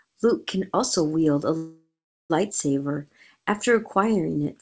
Luke can also wield a lightsaber after acquiring it